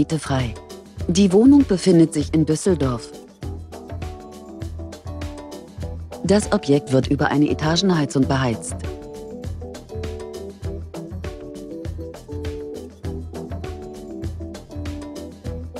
frei. Die Wohnung befindet sich in Düsseldorf. Das Objekt wird über eine Etagenheizung beheizt.